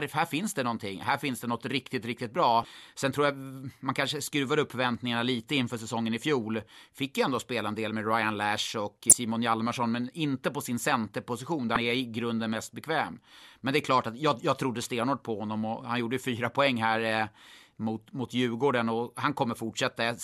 här finns det någonting, här finns det något riktigt, riktigt bra. Sen tror jag man kanske skruvar upp förväntningarna lite inför säsongen i fjol. Fick ju ändå spela en del med Ryan Lash och Simon Hjalmarsson, men inte på sin centerposition där är i grunden mest bekväm. Men det är klart att jag, jag trodde stenhårt på honom och han gjorde fyra poäng här. Eh, mot, mot Djurgården och han kommer fortsätta. Jag